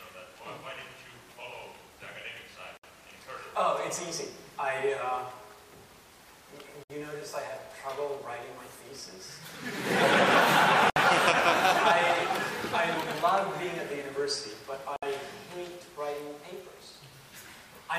of that? Why, why, didn't you follow the academic side Oh, it's easy. I, uh, you notice I had trouble writing my thesis? I, I love being at the university, but I hate writing papers.